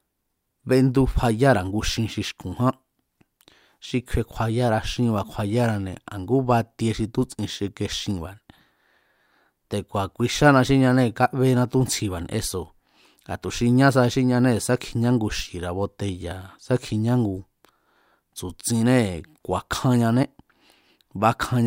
béndú fayára̱ ngu xin xi xku̱ján xi kju̱i̱e̱ kju̱a̱yara̱ xinba̱ kju̱a̱yara̱ne̱ a̱ngú batie xi tútsi xi xinba̱ne̱ te̱ku̱a̱ kui xana xíñánée̱ kábena túntsjiba̱ne̱ eso̱ a̱ tu xí ñásaa xí ñanée̱ sá kjiñána ngú xira̱ boteya̱ sá kjiña ngu tsu̱tsinnee̱ ku̱a̱kjanñané, bakjanñakóo̱